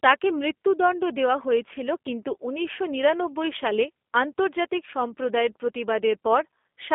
তাকে মৃত্যুদণ্ড দেওয়া হয়েছিল কিন্তু ঊনিশশো নিরানব্বই সালে আন্তর্জাতিক সম্প্রদায়ের প্রতিবাদের পর